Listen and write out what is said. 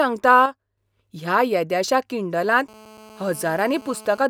सांगता? ह्या येद्याशा किंडलांत हज्जारांनी पुस्तकां